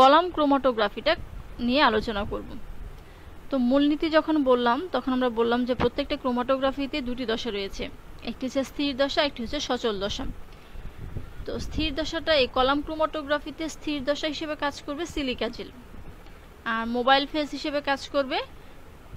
column ক্রোমাটোগ্রাফিটা নিয়ে আলোচনা করব তো মূলনীতি যখন বললাম তখন আমরা বললাম যে প্রত্যেকটা ক্রোমাটোগ্রাফিতে দুটি দশা রয়েছে একটি হচ্ছে স্থির দশা একটি হচ্ছে সচল দশা তো স্থির দশাটা এই কলাম ক্রোমাটোগ্রাফিতে স্থির দশা হিসেবে কাজ করবে সিলিকা জেল আর মোবাইল ফেজ হিসেবে কাজ করবে